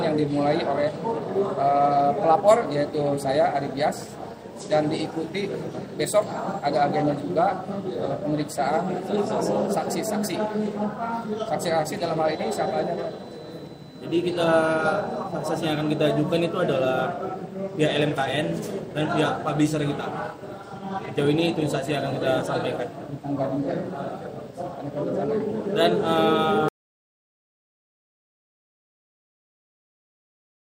yang dimulai oleh uh, pelapor yaitu saya Arif Bias dan diikuti besok ada agenda juga eh, pemeriksaan saksi-saksi. Saksi-saksi dalam hal ini siapa aja? Jadi kita saksi yang akan kita ajukan itu adalah pihak LMKN dan pihak publisher kita. Jauh ini itu saksi yang akan kita sampaikan. Dan uh,